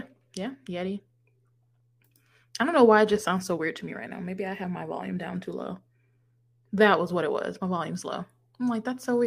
yeah, Yeti. I don't know why it just sounds so weird to me right now. Maybe I have my volume down too low. That was what it was. My volume's low. I'm like, that's so